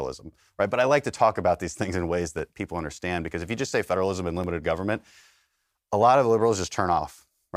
federalism, right? But I like to talk about these things in ways that people understand because if you just say federalism and limited government, a lot of liberals just turn off